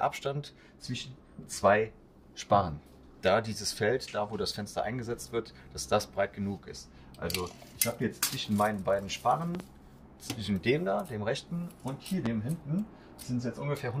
Abstand zwischen zwei Sparren. Da dieses Feld, da wo das Fenster eingesetzt wird, dass das breit genug ist. Also ich habe jetzt zwischen meinen beiden Sparren, zwischen dem da, dem rechten und hier dem hinten, sind es jetzt ungefähr